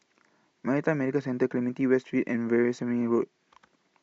Maritime Medical Centre Clementi West Street and Veerasamy Road